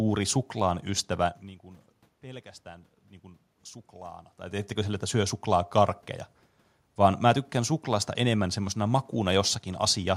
suuri suklaan ystävä niin kuin pelkästään niin kuin suklaana, tai teettekö sille, että syö suklaa karkkeja, vaan mä tykkään suklaasta enemmän semmoisena makuuna jossakin asiassa.